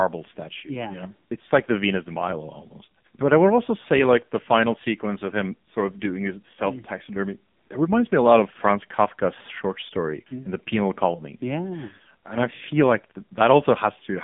marble statue. Yeah. You know? It's like the Venus de Milo almost. But I would also say, like, the final sequence of him sort of doing his self mm. taxidermy, it reminds me a lot of Franz Kafka's short story mm. in the penal colony. Yeah. And I feel like th- that also has to